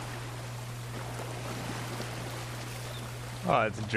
Oh, it's